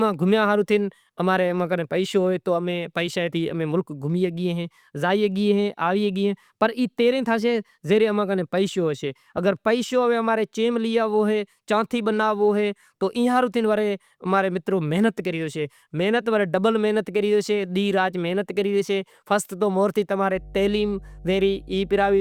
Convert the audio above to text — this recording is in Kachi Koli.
شگیں، ای تیریں تھاسے جڈہیں اماں کن پیشو تھاسے۔ امیں